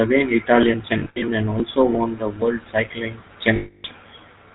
again Italian champion and also won the World Cycling Championship.